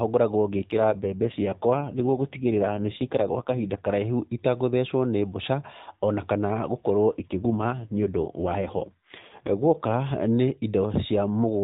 ngoragwo ngĩkĩra mbembe ciakwa, nĩguo gũtigĩrĩra nĩ ciaikara gwa kahinda karaihu itagũthecwo nĩ mbũca, ona kana gũkorwo ikĩguma nĩ ũndũ wa heho. Guoka nĩ indo cia